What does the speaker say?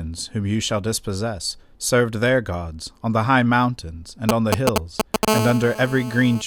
whom you shall dispossess served their gods, on the high mountains, and on the hills, and under every green